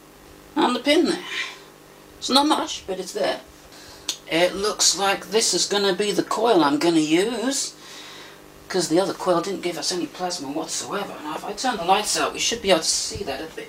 on the pin there. It's not much, but it's there. It looks like this is going to be the coil I'm going to use. Because the other coil didn't give us any plasma whatsoever. Now if I turn the lights out, we should be able to see that a bit